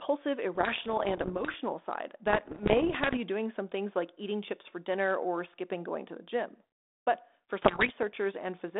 impulsive, irrational, and emotional side that may have you doing some things like eating chips for dinner or skipping going to the gym. But for some researchers and